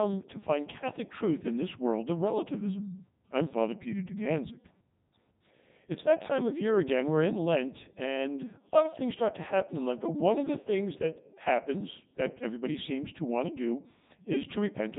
come to find Catholic truth in this world of relativism. I'm Father Peter Dugandzic. It's that time of year again. We're in Lent, and a lot of things start to happen in Lent. But one of the things that happens that everybody seems to want to do is to repent